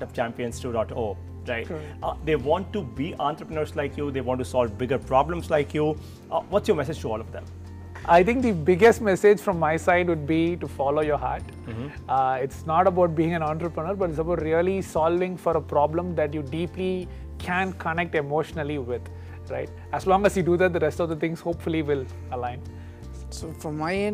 StartupChampions2.0 right? Uh, they want to be entrepreneurs like you, they want to solve bigger problems like you. Uh, what's your message to all of them? I think the biggest message from my side would be to follow your heart. Mm-hmm. Uh, it's not about being an entrepreneur, but it's about really solving for a problem that you deeply can connect emotionally with, right? As long as you do that, the rest of the things hopefully will align. So, from my end,